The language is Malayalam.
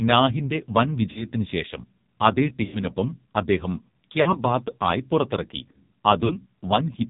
നാഹിന്‍റെ വൻ വിജയത്തിന് ശേഷം അതേ ടീമിനൊപ്പം അദ്ദേഹം ക്യാ ബാത് ആയ് പുറത്തിറക്കി, അതും വൻ